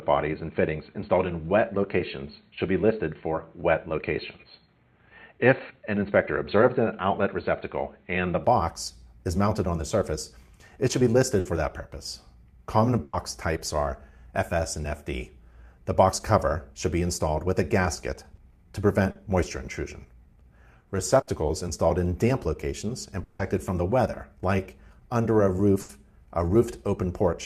bodies, and fittings installed in wet locations should be listed for wet locations. If an inspector observed an outlet receptacle and the box is mounted on the surface, it should be listed for that purpose. Common box types are FS and FD. The box cover should be installed with a gasket to prevent moisture intrusion. Receptacles installed in damp locations and protected from the weather, like under a roof, a roofed open porch,